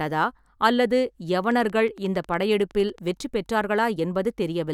அல்லது யவனர்கள் இந்தப் படையெடுப்பில் வெற்றி பெற்றார்களா என்பது தெரியவில்லை.